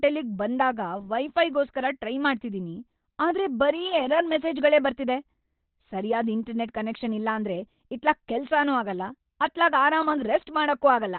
ಹೋಟೆಲಿಗ್ ಬಂದಾಗಿಂದ ವೈ-ಫೈಗೋಸ್ಕರ ಟ್ರೈ ಮಾಡ್ತಿದೀನಿ, ಆದ್ರೆ ಬರೀ ಎರರ್‌ ಮೆಸೇಜ್‌ಗಳೇ ಬರ್ತಿದೆ. ಸರ್ಯಾದ್ ಇಂಟರ್ನೆಟ್‌ ಕನೆಕ್ಷನ್‌ ಇಲ್ಲಾಂದ್ರೆ ಇತ್ಲಾಗ್ ಕೆಲ್ಸಾನೂ ಆಗಲ್ಲ, ಅತ್ಲಾಗ್ ‌ಆರಾಮಾಗ್ ರೆಸ್ಟ್‌ ಮಾಡಕ್ಕೂ ಆಗಲ್ಲ.